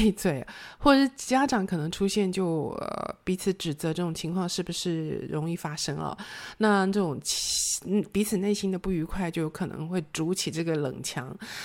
嘴，或者是家长可能出现就呃彼此指责这种情况是不是容易发生啊？那这种彼此内心的不愉快就有可能会筑起这个冷墙。